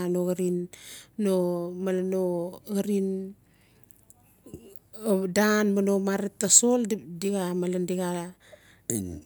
no malen no xarin dan mi no mara taa sol di xaa- di xaa